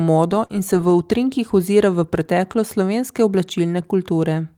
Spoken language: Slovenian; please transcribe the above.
modo in se v utrinkih ozira v preteklost slovenske oblačilne kulture.